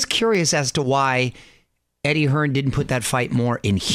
curious as to why Eddie Hearn didn't put that fight more in